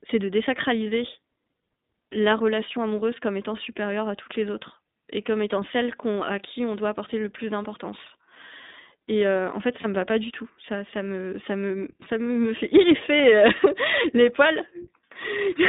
c'est de désacraliser la relation amoureuse comme étant supérieure à toutes les autres et comme étant celle qu'on à qui on doit apporter le plus d'importance. Et euh, en fait, ça me va pas du tout. Ça, ça me, ça me, ça me, me fait hérisser les poils